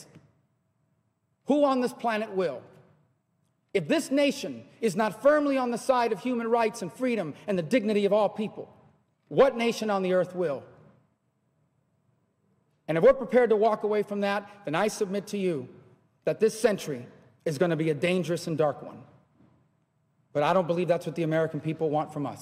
Who on this planet will? If this nation is not firmly on the side of human rights and freedom and the dignity of all people, what nation on the earth will? And if we're prepared to walk away from that, then I submit to you that this century is going to be a dangerous and dark one. But I don't believe that's what the American people want from